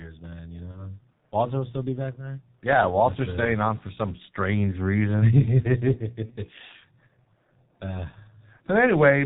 beers, man. You know, Walter will still be back there. Yeah, Walter's staying on for some strange reason. uh, but anyway,